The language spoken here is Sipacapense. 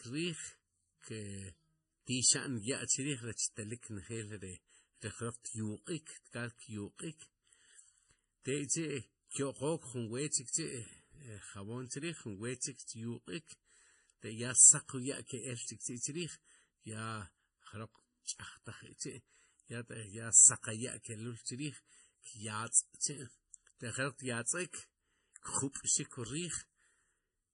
riij ke' tixa'n ya'chriij rech telik njeel ri jroq tyuq'ik tkaal kyuq'ik tekchi'kyo'qook jun weet chikchi' jabóon chriij junweet chik tyuq'iik te ya saq wu yá ke'el chikchi'chriij ya jroq tch'ajtaj kchi' ya ta ya saqa ya' kelul chriij kyatz'k'chi' taq jroq tyatz'ik kjupxik wu riij